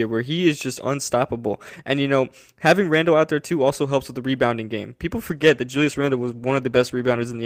year where he is just unstoppable. And, you know, having Randle out there too also helps with the rebounding game. People forget that Julius Randle was one of the best rebounders in the